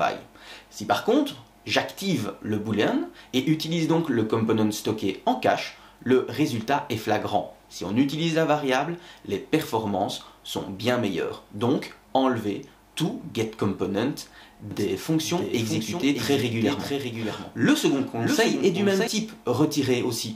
Si par contre, j'active le boolean et utilise donc le component stocké en cache, le résultat est flagrant. Si on utilise la variable, les performances sont bien meilleures. Donc, enlever tout component des fonctions exécutées très régulièrement. Le second conseil est du même type, Retirez aussi